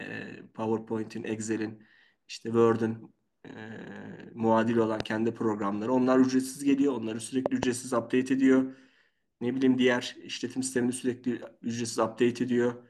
e, PowerPoint'in, Excel'in, işte Word'ün e, muadili olan kendi programları. Onlar ücretsiz geliyor. Onları sürekli ücretsiz update ediyor. Ne bileyim diğer işletim sistemini sürekli ücretsiz update ediyor.